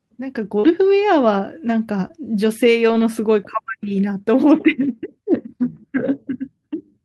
なんかゴルフウェアはなんか女性用のすごい可愛いなと思って。